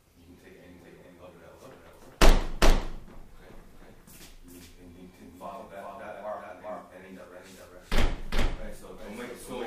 that, that arc in any, any direction. Right? So don't make